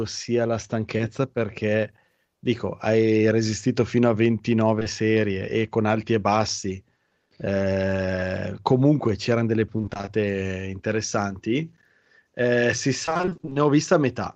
sia la stanchezza perché, dico, hai resistito fino a 29 serie e con alti e bassi eh, comunque c'erano delle puntate interessanti. Eh, si salv- ne ho vista metà,